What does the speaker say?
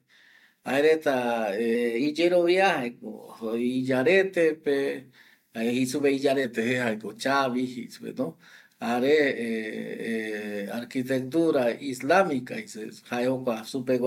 jae reta iyerovia jaeko ojo iyarete pe jae jei supe iyarete jae chavi jei supe no jare arquitectura islamica jei supe jae jokua supe